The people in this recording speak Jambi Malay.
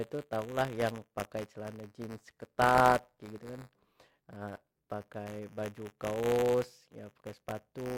tu tau lah yang pakai celano jeans ketat gitu kan pakai baju kaos yo pakai sepatu